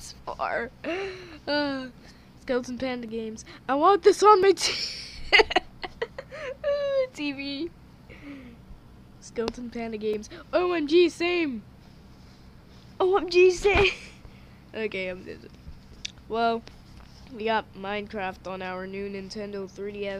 PS4. Uh, Skeleton Panda Gamz. I want this on my TV. Skeleton Panda Gamz. OMG, same. OMG, same. okay, I'm dizzy. Well, we got Minecraft on our new Nintendo 3DS